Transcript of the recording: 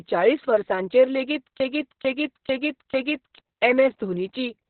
बेचाळीस वर्सांचेर लेगीत ऍम. ऍस. धोनीची,